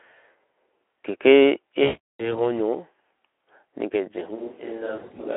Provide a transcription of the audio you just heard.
keke iya onyyo nike jeehi enaŋ, bika